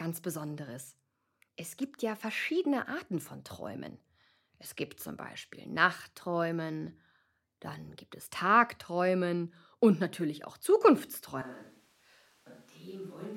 ganz Besonderes. Es gibt ja verschiedene Arten von Träumen. Es gibt zum Beispiel Nachtträumen, dann gibt es Tagträumen und natürlich auch Zukunftsträumen. Und dem wollen